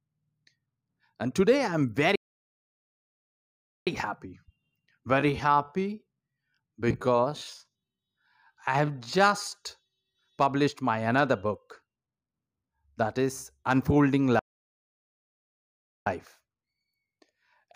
And today I'm very happy, very happy because I have just published my another book that is Unfolding Life.